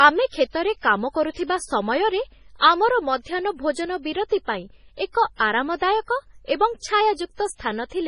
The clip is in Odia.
ଆମେ କ୍ଷେତରେ କାମ କରୁଥିବା ସମୟରେ ଆମର ମଧ୍ୟାହ୍ନ ଭୋଜନ ବିରତି ପାଇଁ ଏକ ଆରାମଦାୟକ ଏବଂ ଛାୟାଯୁକ୍ତ ସ୍ଥାନ ଥିଲେ